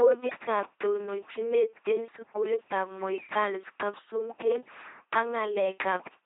boditab tononjinet eng sugulitab Moi Girls kosupkei ak ng'aleek ab